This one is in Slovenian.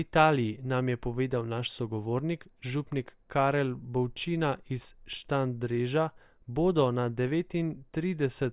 Italiji, nam je povedal naš sogovornik, župnik Karel Bolčina iz Štandreža, bodo na devetintrideset